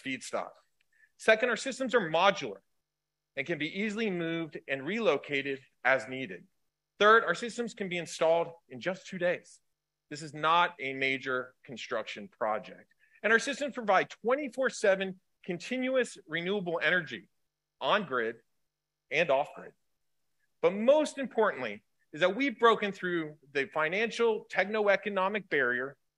feedstock. Second, our systems are modular and can be easily moved and relocated as needed. Third, our systems can be installed in just two days. This is not a major construction project. And our systems provide 24 7 continuous renewable energy on grid and off grid. But most importantly, is that we've broken through the financial techno economic barrier